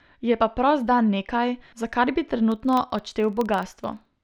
Je pa prost dan nekaj, za kar bi trenutno odštel bogastvo.